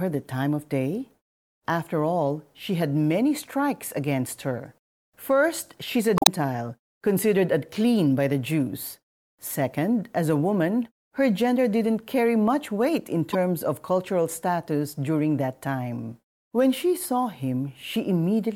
her the time of day? After all, she had many strikes against her. First, she's a Gentile, considered unclean by the Jews. Second, as a woman, her gender didn't carry much weight in terms of cultural status during that time. When she saw him, she immediately